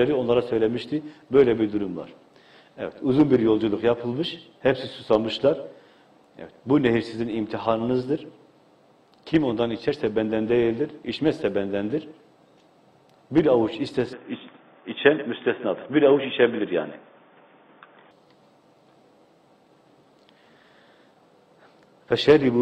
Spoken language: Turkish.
onlara söylemişti. Böyle bir durum var. Evet, uzun bir yolculuk yapılmış. Hepsi susamışlar. Evet, bu nehir sizin imtihanınızdır. Kim ondan içerse benden değildir. İçmezse bendendir. Bir avuç istes, iç, içen müstesnadır. Bir avuç içebilir yani. فَشَرِبُوا